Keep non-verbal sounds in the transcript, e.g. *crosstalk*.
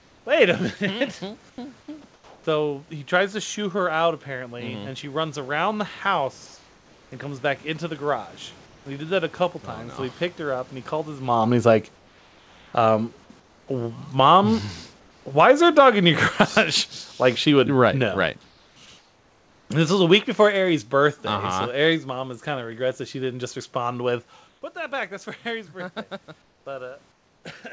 "Wait a minute, mm-hmm. *laughs* So he tries to shoo her out, apparently, mm-hmm. and she runs around the house and comes back into the garage. And he did that a couple oh, times. Oh, no. So he picked her up and he called his mom and he's like, um, Mom, *laughs* why is there a dog in your garage? *laughs* like she would right, know. Right. This was a week before Arie's birthday, uh-huh. so Arie's mom is kind of regrets that she didn't just respond with, "Put that back. That's for Harry's *laughs* birthday." but uh, *coughs*